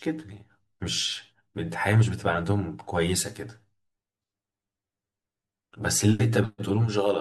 كده يعني مش الحياة مش بتبقى عندهم كويسة كده بس اللي انت بتقوله مش غلط